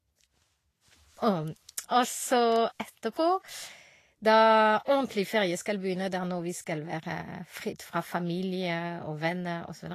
Og så etterpå, da ordentlig ferie skal begynne, der når vi skal være fritt fra familie og venner og så